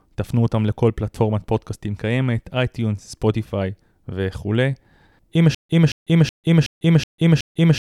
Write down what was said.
תפנו אותם לכל פלטפורמת פודקאסטים קיימת, אייטיונס, ספוטיפיי וכולי. אם יש